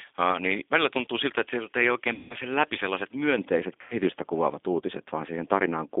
niin välillä tuntuu siltä, että sieltä ei oikein pääse läpi sellaiset myönteiset kehitystä kuvaavat uutiset, vaan siihen tarinaan